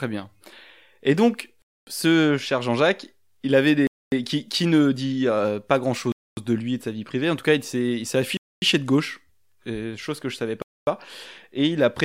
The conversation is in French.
très bien. Et donc, ce cher Jean-Jacques, il avait des qui, qui ne dit euh, pas grand chose de lui et de sa vie privée. En tout cas, il s'est affiché de gauche, chose que je savais pas et il a